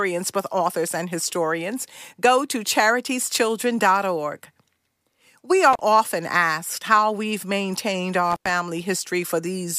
with authors and historians, go to charitieschildren.org. We are often asked how we've maintained our family history for these